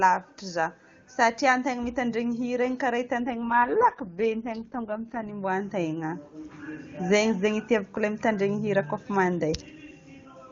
lavitra zaho. Satria antegna mitandregny hira igny karaha hitan-tegna malaky be tegna tonga amin'ny tany iomban-tegna. Zegny zegny itiavako ilay mitandregny hira kofa mandeha.